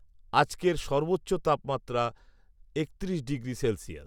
আজকের সর্বোচ্চ তাপমাত্রা একত্রিশ ডিগ্রি সেলসিয়াস